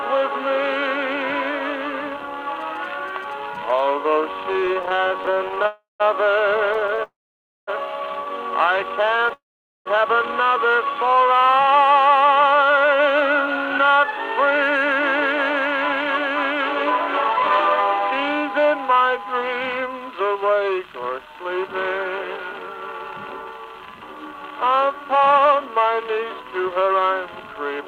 with me? Although she has another, I can't have another for us. next to her I'm